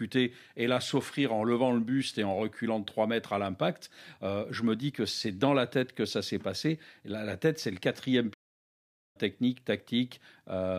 percuter, et là s'offrir en levant le buste et en reculant de 3 mètres à l'impact, euh, je me dis que c'est dans la tête que ça s'est passé. La, la tête, c'est le quatrième technique, tactique,